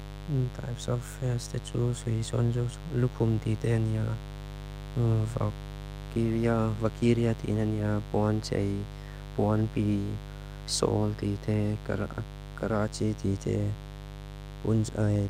Types of statues, lukhum di tenea, vakiria, vakiria tenea, buan tsei, buan pii, sol di tei, karachi di tei, bun tsei,